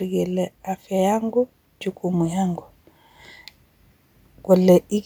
kele afya yangu chukumu yangu kole